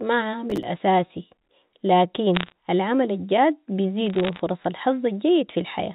ما عامل اساسي، لكن العمل الجاد بيزيد من فرص الحظ الجيد في الحياة.